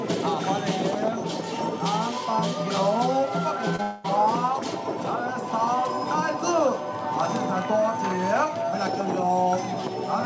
块咱们三太子，啊，现在多钱？来加油，咱